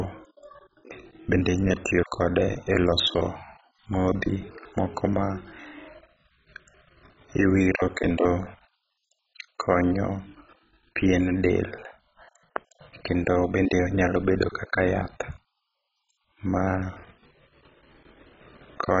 bende inyalo tiyo kode e loso modhi moko ma iwiro kendo konyo pien del .Kendo bende onyalo bedo kaka yath ma